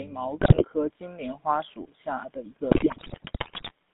毛茛科金莲花属下的一个变种。